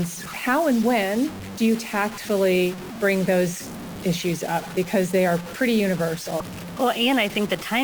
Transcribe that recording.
How and when do you tactfully bring those issues up? Because they are pretty universal. Well, and I think the timing